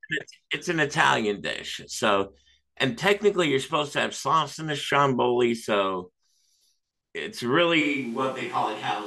it's, it's an Italian dish. So, and technically, you're supposed to have sauce in the stromboli. So, it's really what they call a calzone,